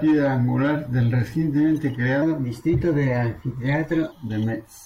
piedra angular del recientemente creado Distrito del Anfiteatro de Metz.